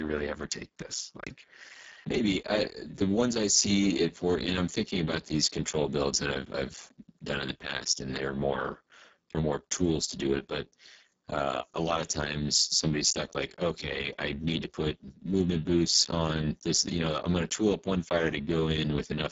you really ever take this. Like maybe I, the ones I see it for, and I'm thinking about these control builds that I've I've done in the past, and they're more they're more tools to do it, but. Uh, a lot of times somebody's stuck like okay i need to put movement boosts on this you know i'm going to tool up one fighter to go in with enough